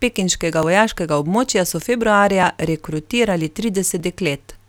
pekinškega vojaškega območja so februarja rekrutirali trideset deklet.